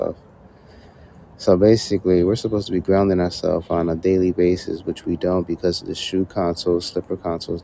So basically, we're supposed to be grounding ourselves on a daily basis, which we don't because the shoe consoles, slipper consoles